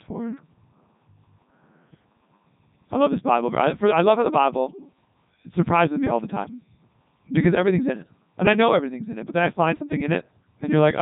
for it. I love this Bible. I, for, I love how the Bible it surprises me all the time because everything's in it. And I know everything's in it, but then I find something in it and you're like,